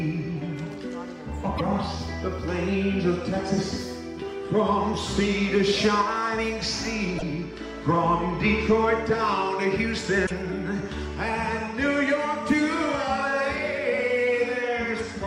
across the plains of Texas, from sea to shining sea, from Detroit down to Houston, and